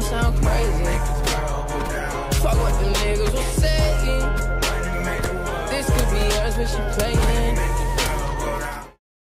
sound crazy. Fuck what the niggas was saying. This could be us, but you playing.